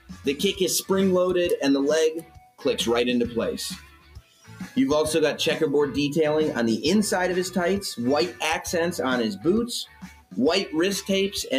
The kick is spring loaded and the leg clicks right into place. You've also got checkerboard detailing on the inside of his tights, white accents on his boots, white wrist tapes, and